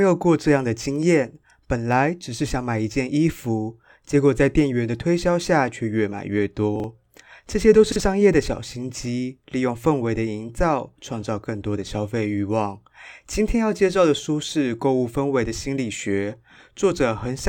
有过这样的经验？本来只是想买一件衣服，结果在店员的推销下，却越买越多。这些都是商业的小心机，利用氛围的营造，创造更多的消费欲望。今天要介绍的书是《购物氛围的心理学》，作者横山